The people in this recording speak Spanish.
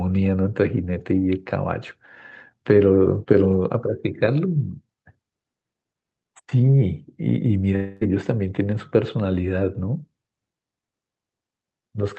armonía, ¿no? entre el jinete y el caballo. Pero, Sí. pero a practicarlo, sí. Y, y mira ellos también tienen su personalidad, ¿no? Los